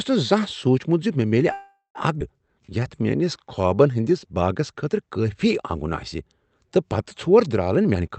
نہٕ زانہہ سوچمت زِ مےٚ میلِہ اکھ یتھ میٲنس خوابن ہٕندس باغس خٲطرٕ کٲفی آنگن آسِہ، تہٕ پتہٕ ژھور درالن میانِہ